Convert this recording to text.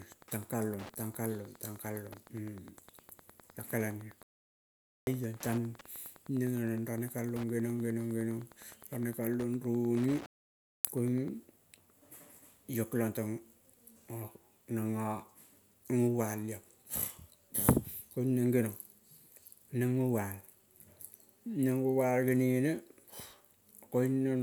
tang kalong, tang kalong, tang kalong kake lane eiyong neng geniong rane kalong geniong, geniong rane keliong roni koing iyo keilong